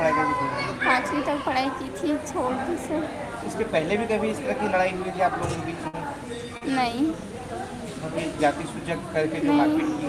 पढ़ाई करके पाँचवीं तक पढ़ाई की थी छोड़ दी सर इसके पहले भी कभी इस तरह की लड़ाई हुई थी आप लोगों के बीच में नहीं मतलब जाति सूचक करके जो नहीं,